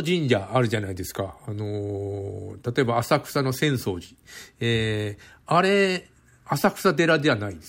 神社あるじゃないですか。あのー、例えば浅草の浅草寺。えー、あれ、浅草寺ではないんです